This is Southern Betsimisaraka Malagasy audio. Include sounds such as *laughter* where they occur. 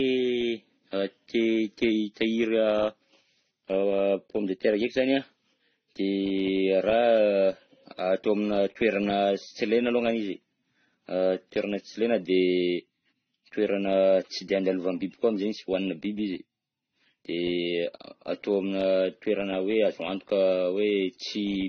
ohatra hoe *hesitation* a te te hitahiry a *hesitation* a pomme de terre ndreky zany an, de *hesitation* raha atao aminà toerana tsy lena alongany izy, a toerana tsy lena de toerana tsy de andalovana biby koa am'zegny tsy ohanina biby izy, de *hesitation* atao aminà toerana hoe azo antoka hoe tsy